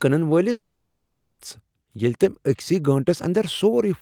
کٕنن وٲلس پژھ ییٚلہ تٔمۍ أکۍسٕے گانٹس اندر سورُے